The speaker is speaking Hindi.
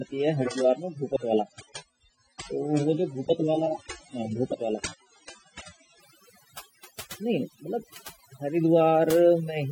पड़ती है हरिद्वार में भूपत वाला तो वो जो भूपत वाला हाँ भूपत वाला नहीं मतलब हरिद्वार में